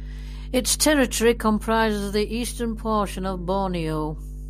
Its territory comprises the eastern portion of Borneo.